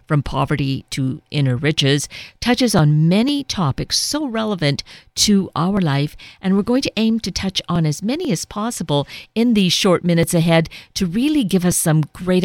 from Poverty to Inner Riches, touches on many topics so relevant to our life. And we're going to aim to touch on as many as possible in these short minutes ahead to really give us some great